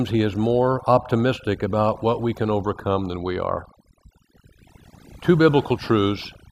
He is more optimistic about what we can overcome than we are. Two biblical truths